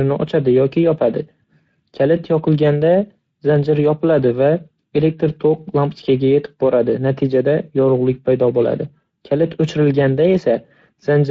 ochadi yoki yopadi. Kalit yoqilganda zanjir yopiladi va elektr tok lampochkaga yetib boradi, natijada yorug'lik paydo bo'ladi. Kalit o'chirilganda esa zanjir